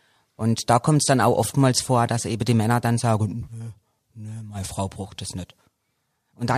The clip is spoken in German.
Und da kommt es dann auch oftmals vor, dass eben die Männer dann sagen, nö, nö, meine Frau braucht das nicht. Und dann